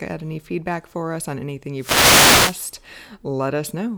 get any feedback for us on anything you've heard in the past. Let us know.